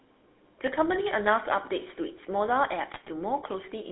the company announced updates to its mobile app to more closely